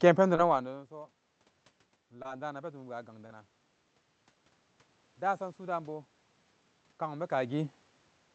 ke pendon nan wa nedon so, in laa in zanan bezum wa gang dana, dasan su dan bo, kagum be kagi,